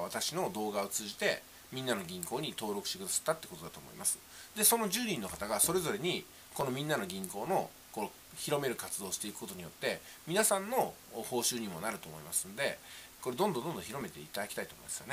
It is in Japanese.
私の動画を通じてみんなの銀行に登録してくださったってことだと思いますでその10人の方がそれぞれにこのみんなの銀行のこう広める活動をしていくことによって皆さんの報酬にもなると思いますんでこれどんどんどんどん広めていただきたいと思いますよ